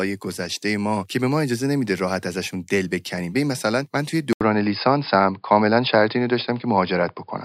های گذشته ما که به ما اجازه نمیده راحت ازشون دل بکنیم ببین مثلا من توی دوران لیسانسم کاملا شرط اینو داشتم که مهاجرت بکنم